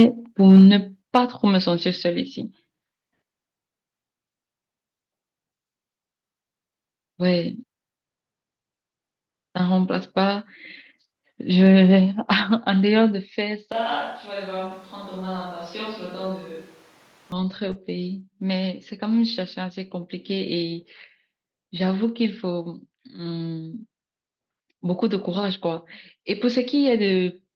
pour ne pas trop me sentir seule ici. Ouais, ça ne remplace pas. Je, en dehors de faire ça, tu vas devoir prendre ton mal en patience le temps de rentrer au pays. Mais c'est quand même une situation assez compliquée et j'avoue qu'il faut, hum, beaucoup de courage, quoi. Et pour ce qui est de